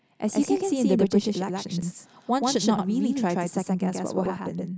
as you can see in the British elections one should not really try to second guess what will happen